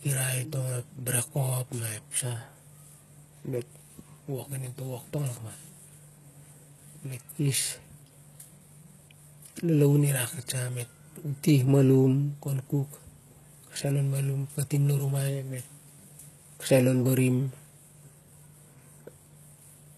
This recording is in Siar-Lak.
brekop ma ep sah, mit wok ining to wok tong lakman ap mit kes lalaun irak it sa mit utih malum kon kak kasai lon malum kasai lo mmai kasai lon barim,